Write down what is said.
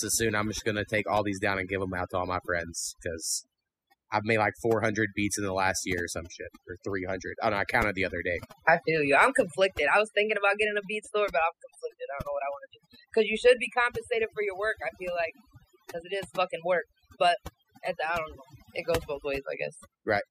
so soon, I'm just gonna take all these down and give them out to all my friends because I've made like 400 beats in the last year or some shit, or 300. I don't know. I counted the other day. I feel you. I'm conflicted. I was thinking about getting a beat store, but I'm conflicted. I don't know what I want to do because you should be compensated for your work. I feel like because it is fucking work, but at the I don't know. It goes both ways, I guess. Right.